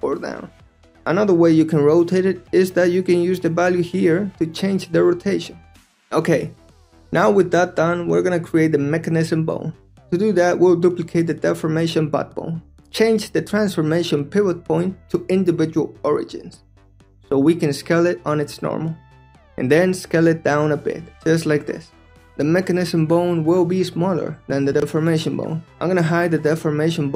or down. Another way you can rotate it is that you can use the value here to change the rotation. Okay, now with that done, we're gonna create the mechanism bone. To do that, we'll duplicate the deformation butt bone. Change the transformation pivot point to individual origins, so we can scale it on its normal and then scale it down a bit, just like this. The mechanism bone will be smaller than the deformation bone. I'm gonna hide the deformation